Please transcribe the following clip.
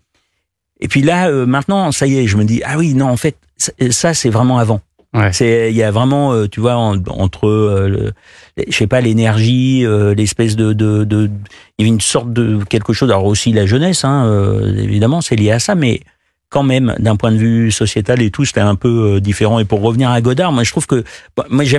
puis là, maintenant, ça y est, je me dis, ah oui, non, en fait, ça, c'est vraiment avant. C'est il y a vraiment, euh, tu vois, entre, euh, je sais pas, l'énergie, euh, l'espèce de, il y a une sorte de quelque chose. Alors aussi la jeunesse, hein, évidemment, c'est lié à ça, mais quand même, d'un point de vue sociétal et tout, c'était un peu différent. Et pour revenir à Godard, moi je trouve que moi j'ai